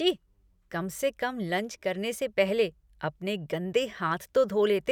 छी! कम से कम लंच करने से पहले अपने गंदे हाथ तो धो लेते।